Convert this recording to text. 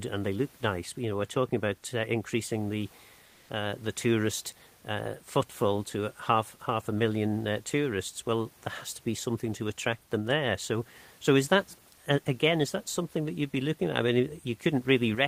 and they look nice. You know, we're talking about uh, increasing the uh, the tourist uh, footfall to half half a million uh, tourists. Well, there has to be something to attract them there. So, so is that again, is that something that you'd be looking at? I mean, you couldn't really